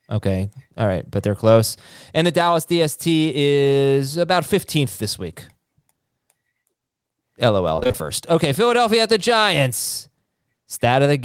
Okay. All right. But they're close. And the Dallas DST is about 15th this week. LOL. They're first. Okay. Philadelphia at the Giants. Stat of the